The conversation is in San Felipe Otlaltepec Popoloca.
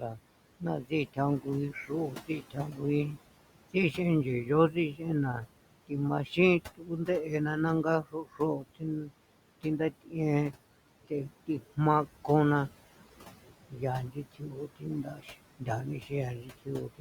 nasiithja ngui xro sithja ngui tsixin nche nchoo thixreena thimaxin thu'u nde'ena na nga xroxro thi thi nda th'ien thethijma kona nyaa nchi o tjigu thi nda sijntha nixi ian nchi thjigu